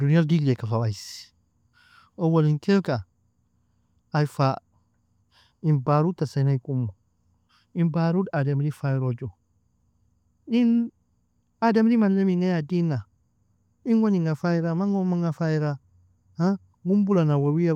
dunial dighiddeaka fa aies. Owalin kailka ai fa in parutta seneikumu. In parudi ademrig fairojo, in ademri malle mingai aa dina? Ingon inga fayra, manog manga fayra, qunbal nawawiyagon